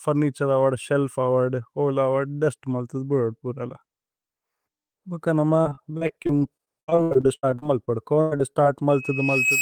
Furniture അവദു shelf അവദു hole അവദു ദുസ്ത്। മല്ഥു ദിഥി പുര വോദു പുരല ഭക നമ വചൂമ്। ചോര്നേര് ദിഥു സ്തര്ത് മല്പോദു ചോര്നേര് ദിഥു സ്തര്ത്। മല്ഥു ദിഥു മല്ഥു ദിഥു